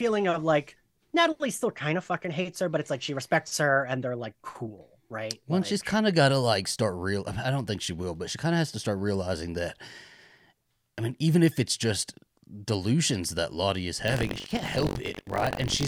feeling of like Natalie still kind of fucking hates her, but it's like she respects her, and they're like cool, right? Well, like, she's kind of got to like start real. I, mean, I don't think she will, but she kind of has to start realizing that. I mean, even if it's just delusions that Lottie is having, she can't help it, right? And she's